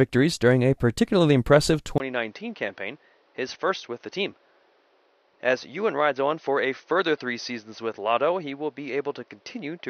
victories during a particularly impressive 2019 campaign, his first with the team. As Ewan rides on for a further three seasons with Lotto, he will be able to continue to